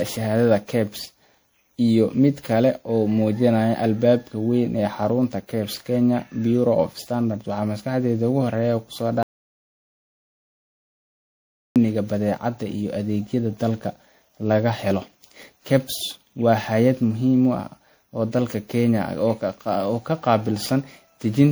shahaadad KEBS ah iyo mid kale oo muujinaya albaabka weyn ee xarunta KEBS, Kenya Bureau of Standards waxa maskaxdayda ugu horreeya ay amniga badeecadaha iyo adeegyada dalka laga helo. KEBS waa hay’ad muhiim ah oo dalka Kenya ka qaabilsan dejinta